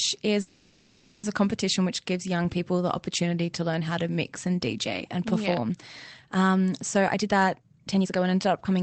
is a competition which gives young people the opportunity to learn how to mix and DJ and perform. Yeah. Um, so I did that 10 years ago and ended up coming